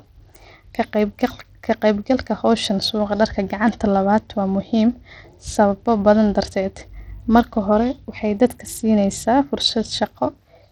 kaqeybgal howshan suqa darka wa muhiim sawaba darted marka hore wexey dadka sineysa fursad shaqo